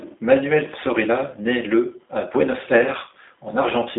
Manuel Zorrilla naît le à Buenos Aires, en Argentine,